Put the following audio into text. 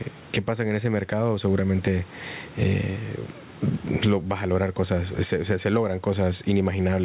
pasan en ese mercado, seguramente eh, lo, vas a lograr cosas, se, logran cosas inimaginables,